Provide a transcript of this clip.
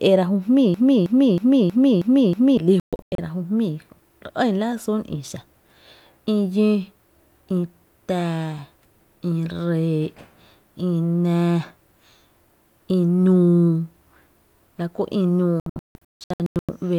éra ju jmíi, relí fó’ re éra jú jmíi, re ɇn la jy ï e xa: ï llóo, ï tⱥⱥ, ïn ree’, ï nää, i nüü, la kú ï nüü jö, xa nüü uɇ’n,